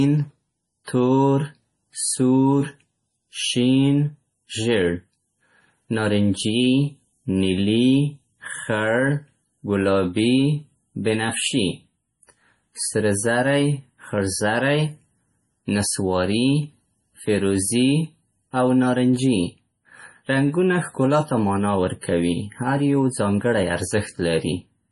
تور، سور، شین، ژېړ. نارنجي، نیلي، خړ، ګلابي، بنفشي. سره زری، خړ زری، نصواري، فیروزي، او نارنجي. رنګونه ښکلا ته معنا ورکوي، هر یو ځانګړی ارزښت لري.